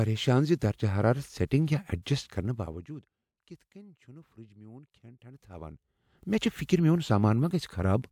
پریشان ز درجہ حرارت سیٹِنگ یا ایڈجسٹ کرنہٕ باوجود کتھہٕ کٔنۍ چھٗنہٕ فرٛج میون کھیٛن ٹھنٛڈٕ تھاوان مےٚ چھےٚ فِکر میون سامانہ ما گژھِ خراب